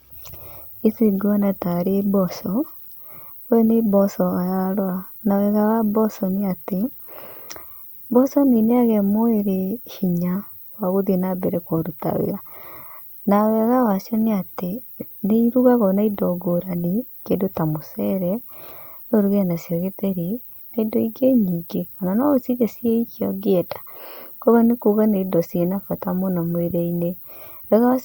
Ĩci nguona tarĩ mboco. Ũyũ nĩ mboco ararora. Na wega wa mboco nĩ atĩ, mboco nĩ ĩnaegĩ mwĩrĩ hinya wa gũthiĩ na mbere kũruta wĩra. Na wega wa cio nĩ atĩ, nĩ ĩrugagwo na ĩndo ngũrani. Kĩndũ ta mũcere, no ũrũge nacio githeri na ĩndo ĩngĩ nyingĩ ona no ũcirie ciiki ũngĩenda. Ũguo nĩ kuuga nĩ ĩndo cina bata mũno mwĩrĩ-inĩ. Wega wacio